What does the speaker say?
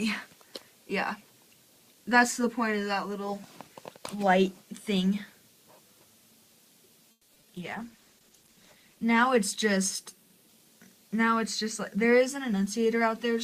Yeah. That's the point of that little light thing yeah. Now it's just now it's just like there is an annunciator out there